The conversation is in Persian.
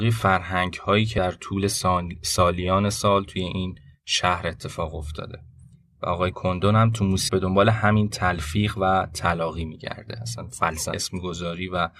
فرهنگ هایی که در طول سالیان سال توی این شهر اتفاق افتاده و آقای کندون هم تو موسیقیش به دنبال همین تلفیق و تلاقی میگرده اصلا فلسفه اسمگذاری و